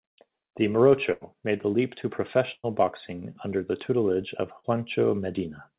The "Morocho" made the leap to professional boxing under the tutelage of Juancho Medina.